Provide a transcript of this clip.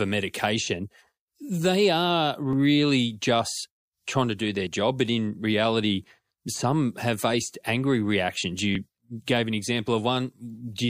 a medication, they are really just trying to do their job. But in reality, some have faced angry reactions. You gave an example of one. Do you